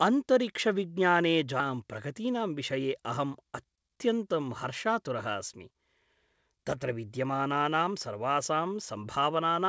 अन्तरिक्षविज्ञाने जातानां प्रगतीनां विषये अहम् अत्यन्तम् हर्षातुरः अस्मि! तत्र विद्यमानानां सर्वासां सम्भावनानां